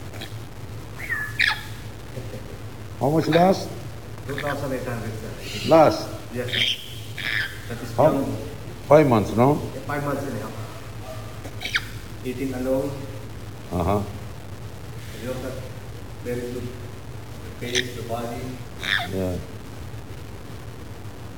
How much last? 2,800, sir. Last? Yes, sir. That is jumbo. Five months, no? Yeah, five months in now. Eating alone. Uh huh. look at very good. The face, the body. Yeah.